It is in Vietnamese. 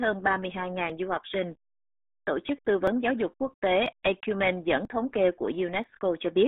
hơn 32.000 du học sinh. Tổ chức tư vấn giáo dục quốc tế Ecumen dẫn thống kê của UNESCO cho biết,